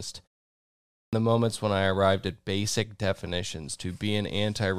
the moments when I arrived at basic definitions. To be an anti